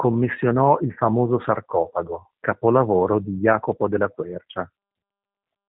commissionò il famoso sarcofago, capolavoro di Jacopo della Quercia.